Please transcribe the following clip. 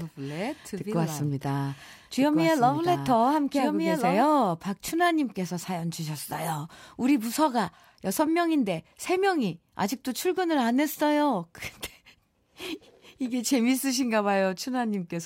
부블레의 To be loved. 듣고 왔습니다. 주현미의 러브레터 함께하고 계세요. 박춘아님께서 사연 주셨어요. 우리 부서가 6명인데 3명이 아직도 출근을 안 했어요. 근데 이게 재밌으신가 봐요. 춘아님께서는